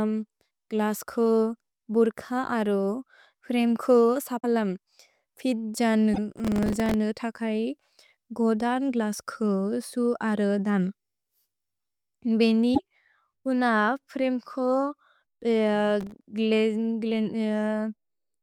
ग्लस्कु बुर्क अरो, फ्रेम्कु सपखलम्, फित् जनु तकै गोदन् ग्लस्कु सु अर दन्। भेनि उन फ्रेम्कु